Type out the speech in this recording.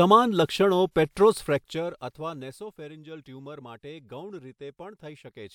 સમાન લક્ષણો petrous fracture અથવા નેસોફેરિંજલ ટ્યુમર માટે ગૌણ રીતે પણ થઈ શકે